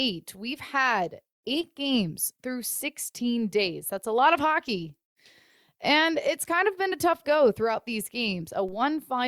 eight. We've had eight games through 16 days. That's a lot of hockey and it's kind of been a tough go throughout these games. A 1 5